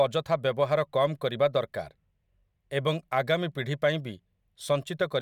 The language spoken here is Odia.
ଅଯଥା ବ୍ୟବହାର କମ କରିବା ଦରକାର ଏବଂ ଆଗାମୀ ପିଢ଼ି ପାଇଁ ବି ସଞ୍ଚିତ